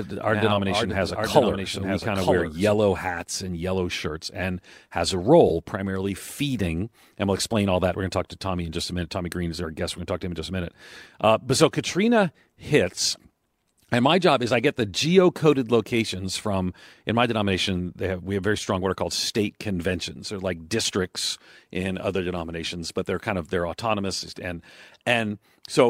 Now, our our denomination has a color, so we kind of wear yellow hats and yellow shirts, and has a role primarily feeding. And we'll explain all that. We're going to talk to Tommy in just a minute. Tommy Green is our guest. We're going to talk to him in just a minute. Uh, but so Katrina hits. And my job is I get the geo-coded locations from in my denomination they have we have very strong what are called state conventions. They're like districts in other denominations, but they're kind of they're autonomous and and so